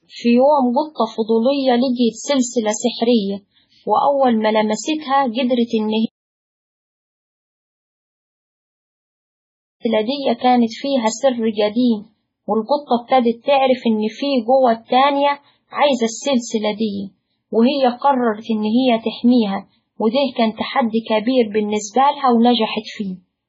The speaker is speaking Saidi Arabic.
في يوم قطة فضولية لقيت سلسلة سحرية، أول ما لمستها قدرت إن هيه دية كانت فيها سر قديم والقطة ابتدت تعرف إن فيه قوى تانية عايزة السلسلة دية، وهي قررت إن هي تحميها وده كان تحدي كبير بالنسبالها ونجحت فيه.